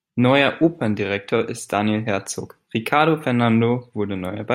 Neuer Operndirektor ist Daniel Herzog, Ricardo Fernando wurde neuer